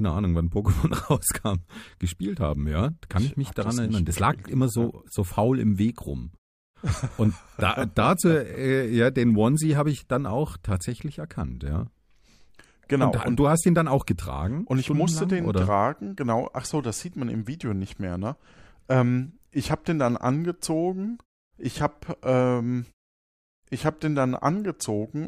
Ahnung, wann Pokémon rauskam, gespielt haben, ja. Kann ich, ich mich daran erinnern. Das lag immer so, so faul im Weg rum. Und da, dazu, äh, ja, den Onesie habe ich dann auch tatsächlich erkannt, ja. Genau. Und, und, du hast ihn dann auch getragen? Und ich musste den oder? tragen, genau. Ach so, das sieht man im Video nicht mehr, ne? Ähm, ich habe den dann angezogen. Ich habe ähm, ich den dann angezogen